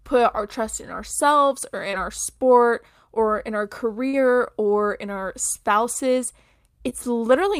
put our trust in ourselves or in our sport or in our career or in our spouses, it's literally